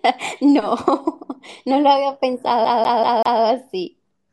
No, no lo había pensado así.